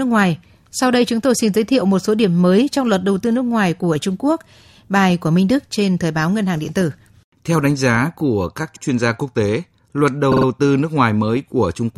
nước ngoài. Sau đây chúng tôi xin giới thiệu một số điểm mới trong luật đầu tư nước ngoài của Trung Quốc, bài của Minh Đức trên Thời báo Ngân hàng Điện tử. Theo đánh giá của các chuyên gia quốc tế, luật đầu tư nước ngoài mới của Trung